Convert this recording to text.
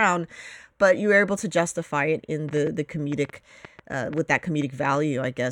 around but you were able to justify it in the the comedic uh, with that comedic value, I guess.